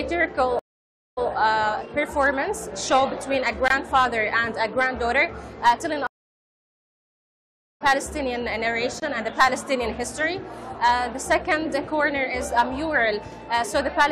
theatrical uh, performance show between a grandfather and a granddaughter uh, telling Palestinian narration and the Palestinian history. Uh, the second corner is a mural, uh, so the